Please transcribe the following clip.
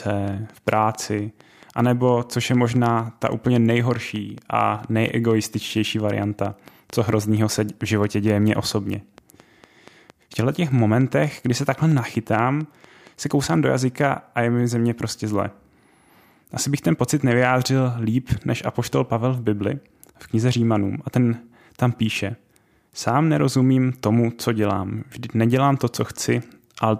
v práci, anebo, což je možná ta úplně nejhorší a nejegoističtější varianta, co hroznýho se v životě děje mně osobně. V těchto těch momentech, kdy se takhle nachytám, se kousám do jazyka a je mi ze mě prostě zle. Asi bych ten pocit nevyjádřil líp než apoštol Pavel v Bibli, v knize Římanům a ten tam píše – Sám nerozumím tomu, co dělám. Vždyť nedělám to, co chci, ale